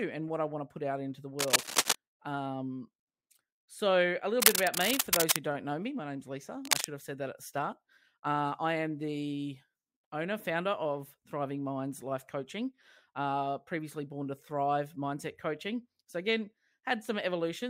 and what I want to put out into the world. Um, so a little bit about me for those who don't know me. My name's Lisa. I should have said that at the start. Uh, I am the owner, founder of Thriving Minds Life Coaching, uh, previously born to Thrive Mindset Coaching. So, again, had some evolutions.